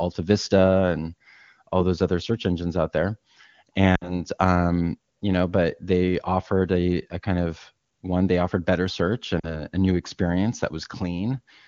Alta Vista and all those other search engines out there, and um, you know, but they offered a, a kind of one. They offered better search and a new experience that was clean,